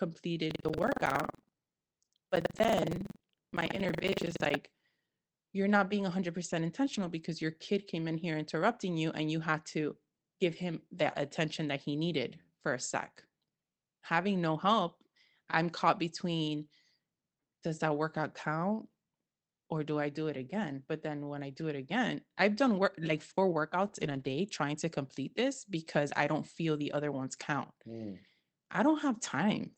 completed the workout, but then my inner bitch is like, you're not being 100% intentional because your kid came in here interrupting you and you had to give him that attention that he needed for a sec. Having no help, I'm caught between does that workout count or do I do it again? But then when I do it again, I've done work like four workouts in a day trying to complete this because I don't feel the other ones count. Mm. I don't have time